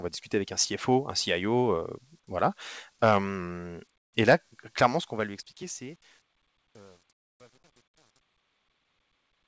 va discuter avec un CFO, un CIO, voilà. Hum, et là, clairement, ce qu'on va lui expliquer, c'est on va venir délivrer un résultat. Donc, on va quand même, même